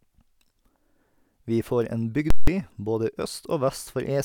Vi får en bygdeby både øst og vest for